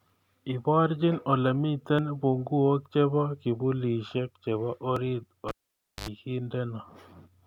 Ibarchi olemiten bunguok chebo kibulishek chebo orit olegigindeno